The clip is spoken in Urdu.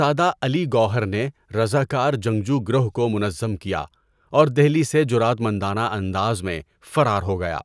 علی گوہر نے رضاکار جنگجو گروہ کو منظم کیا اور دہلی سے جرأت مندانہ انداز میں فرار ہوگیا۔